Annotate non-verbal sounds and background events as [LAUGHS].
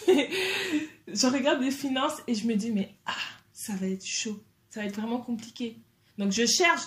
[LAUGHS] je regarde les finances et je me dis, mais ah, ça va être chaud. Ça va être vraiment compliqué. Donc, je cherche